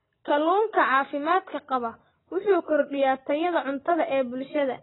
Kalluunka caafimaadka qaba wuxuu kordhiyaa tayada cuntada ee bulshada.